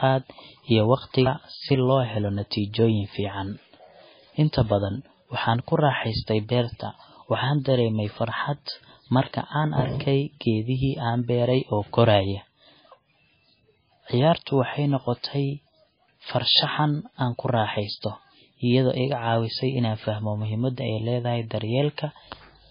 iyo waqtiga si loo helo natiijooyin fiican. Inta badan, waxaan ku raaxaystay beerta, waxaan dareemay farxad marka aan arkay geedihii aan beertay oo koraya. Ciyaartu waxay noqotay farshaxan aan ku raaxeysto, iyadoo iga caawisay inaan fahmo muhiimadda ay leedahay daryeelka